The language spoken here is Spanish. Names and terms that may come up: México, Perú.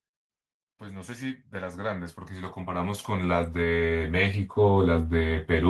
pues no sé si de las grandes, porque si lo comparamos con las de México, las de Perú,